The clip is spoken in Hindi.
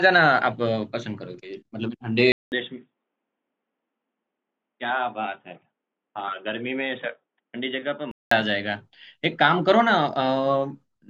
जाना आप अ, पसंद करोगे मतलब ठंडे प्रदेश में क्या बात है हाँ गर्मी में स- ठंडी जगह पर मजा आ जाएगा एक काम करो ना अ,